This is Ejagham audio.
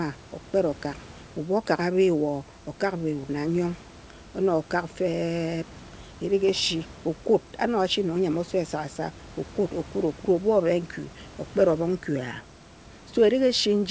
okpet okag. Ebhu okaga biyuo, okak biyu na anyong. Onog okak fe eb, erig eshi, o kut. Anogha si nong nyam oso esagasa okud okud okud, ebhu obhe nkui okpet obhong nkui eya. So erig eshi nji